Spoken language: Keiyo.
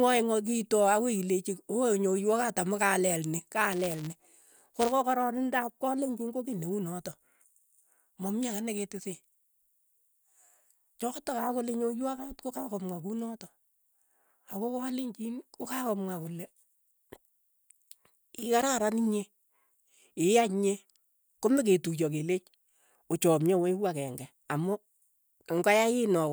ngo kito ako ilechi ooh nyoiwo kaat amu kaleel ni, kaleel ni, korko kororindo ap kalenjin ko kiy ne unotok, mamii ake neketesee, chokotoch kakole nyoiwo kaat kokakomwa kunotok, ako kalenjin kokakomwaa kole ikararan inye, iya inye, komaketuiyo keleech ochamye oeku akeng'e amu ng'ayait no